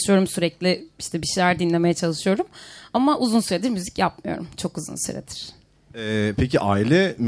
çalışıyorum. Sürekli işte bir şeyler dinlemeye çalışıyorum. Ama uzun süredir müzik yapmıyorum. Çok uzun süredir. Ee, peki aile mi